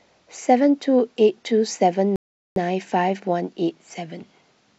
seven two eight two seven nine five one eight seven